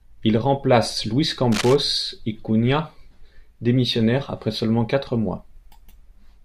Il remplace Luís Campos e Cunha, démissionnaire après seulement quatre mois.